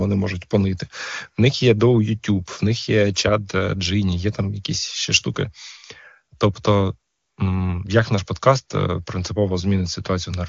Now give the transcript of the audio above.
вони можуть понити. В них є доу YouTube, в них є чат Джині, е, є там якісь ще штуки. Тобто, як наш подкаст е, принципово змінить ситуацію на